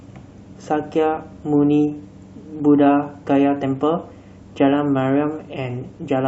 Sakya Muni Buddha Gaya Temple Jalan Mariam and Jalan